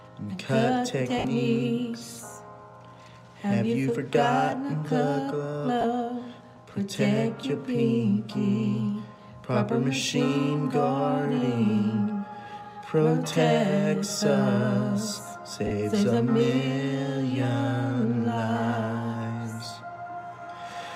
and cut techniques. Have you forgotten the glove? Protect your pinky. Proper machine guarding protects us saves, saves a million lives.